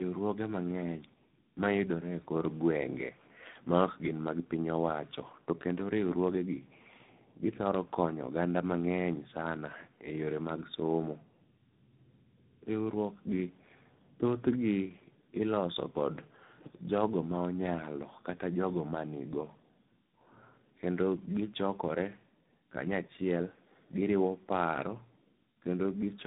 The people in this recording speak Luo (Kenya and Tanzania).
riwruoge ma ngeny ma yudore e kor gwenge ma ok gin ma piny owacho to kendo riwruoge gi thoro konyo oganda ma ngeny sana e yore mag somo riwruok gi thoth gi iloso kod jogo ma onyalo kata jogo ma ni go kendo gi chokore ka nya chiel gi riwo paro kendo gi